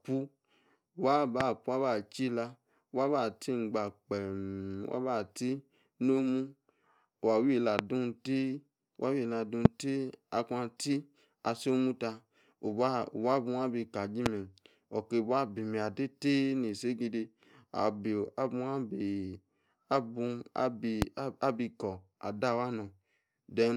puu apu aba chiyela achi engba gbem, wa ba chi ni omu, wawi yela adun te, wa wi yela adun te, wa wi yele adun te akun achi asi omu ta, wu bua abun iko̱ aji me̱nyi, oki bu abi menyi ade te negede abun abi ko̱ ade awa nung